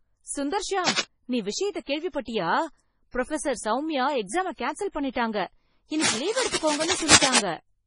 சுந்தர்ஷாம், நீ விஷயத்தை கேள்விப்பட்டியா? ப்ரொஃபசர் சௌமியா எக்ஸாம கேன்சல் பண்ணிட்டாங்க, இன்னிக்கு லீவ் எடுத்துக்கோங்கன்னு சொல்லிட்டாங்க.